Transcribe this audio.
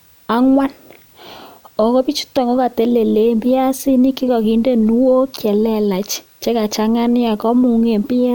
angwaan kamunyeee pichuuu olenegit AK piasik kemunyeee kuniok pichuuu